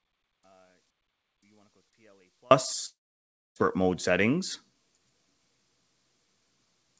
plus expert mode settings.